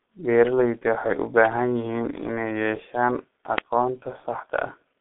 Beeralayda waxay u baahan yihiin inay yeeshaan aqoonta saxda ah.